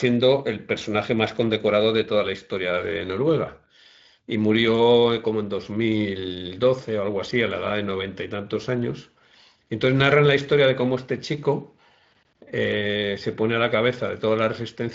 siendo el personaje más condecorado de toda la historia de Noruega. Y murió eh, como en 2012 o algo así, a la edad de noventa y tantos años. Entonces narran la historia de cómo este chico, eh, se pone a la cabeza de toda la resistencia